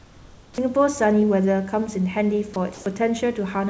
Singapore's sunny weather comes in handy for its potential to harness